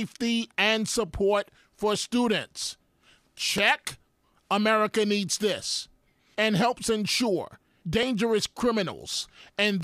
safety and support for students. Check. America needs this, and helps ensure dangerous criminals and